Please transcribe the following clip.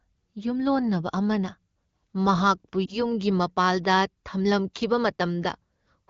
ꯌꯨꯝꯂꯣꯟꯅꯕ ꯑꯃꯅ ꯃꯍꯥꯛꯄꯨ ꯌꯨꯝꯒꯤ ꯃꯄꯥꯜꯗ ꯊꯝꯂꯝꯈꯤꯕ ꯃꯇꯝꯗ